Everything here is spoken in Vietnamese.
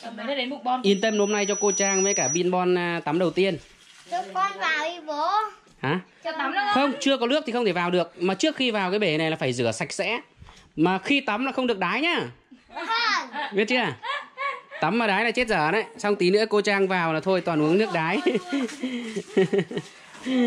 tầm đấy là đến bụng bon yên tâm hôm nay cho cô trang với cả bin bon à, tắm đầu tiên cho con vào đi bố hả cho tắm không, không chưa có nước thì không thể vào được mà trước khi vào cái bể này là phải rửa sạch sẽ mà khi tắm là không được đái nhá biết chưa tắm mà đái là chết dở đấy xong tí nữa cô trang vào là thôi toàn uống nước đái